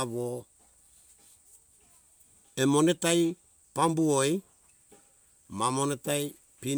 awo emonetai pambuhoi mamonetai